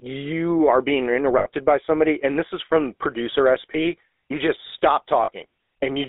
you are being interrupted by somebody, and this is from producer SP, you just stop talking and you